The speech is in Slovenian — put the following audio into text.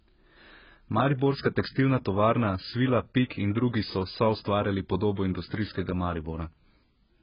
Mariborska tekstilna tovarna, Svila, Pik in drugi so soustvarjali podobo industrijskega Maribora.